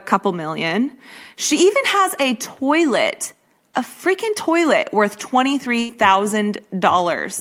couple million. She even has a toilet, a freaking toilet worth $23,000.